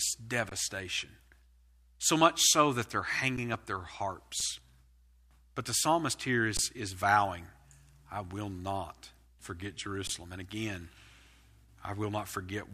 devastation, so much so that they're hanging up their harps. But the psalmist here is, is vowing I will not forget Jerusalem. And again, I will not forget